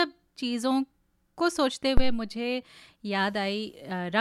सब चीज़ों को सोचते हुए मुझे याद आई रंग